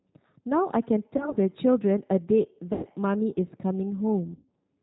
now I can tell the children a date that mummy is coming home